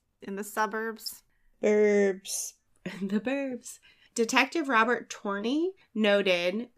In the suburbs. Burbs. the burbs. Detective Robert Torney noted,